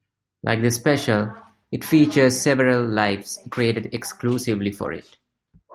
Like the special, it features several lives created exclusively for it.